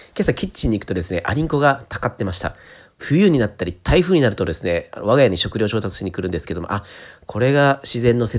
朝キッチンに行くとですね、アリンコがたかってました。冬になったり、台風になるとですね、我が家に食料調達しに来るんですけども、あ、これが自然の摂